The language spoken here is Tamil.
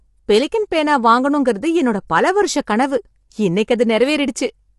பெலிகன் பேனா வாங்கணுங்கறது என்னோட பல வருஷக் கனவு. இன்னைக்கு அது நிறைவேறிடுச்சு.